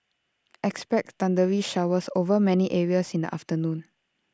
expect thundery showers over many areas in the afternoon